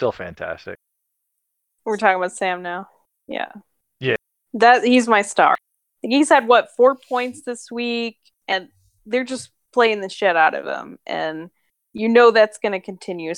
still fantastic. We're talking about Sam now. Yeah. Yeah. That he's my star. he's had what four points this week, and they're just playing the shit out of him, and you know that's going to continue,